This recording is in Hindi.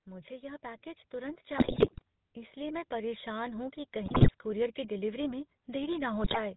मुझे यह पैकेज तुरंत चाहिए, इसलिए मैं परेशान हूँ कि कहीं इस कूरियर की डिलीवरी में देरी न हो जाए।